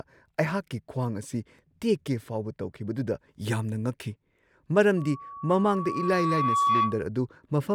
ꯑꯩꯍꯥꯛꯀꯤ ꯈ꯭ꯋꯥꯡ ꯑꯁꯤ ꯇꯦꯛꯀꯦ ꯐꯥꯎꯕ ꯇꯧꯈꯤꯕꯗꯨꯗ ꯌꯥꯝꯅ ꯉꯛꯈꯤ, ꯃꯔꯝꯗꯤ ꯃꯃꯥꯡꯗ ꯏꯂꯥꯏ-ꯂꯥꯏꯅ ꯁꯤꯂꯤꯟꯗꯔ ꯑꯗꯨ ꯃꯐꯝ